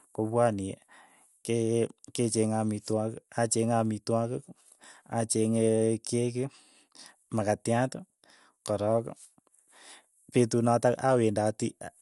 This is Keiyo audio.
kopwani ke- kechenge amitwogik, achenge amitwogik acheng'e keki, makatyaat, korok, petut notok awendoti,